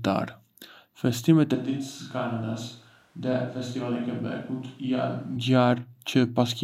kombëtar. Festimet e Ditës së Kanadasë dhe festivali i Quebec-ut janë ngjarje çë